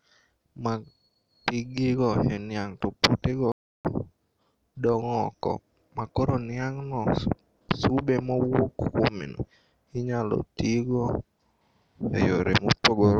ma piggigo e niang' to potego dong' oko ma koro niang'no sube ma owuok kuome inyalotigo e yore mopogore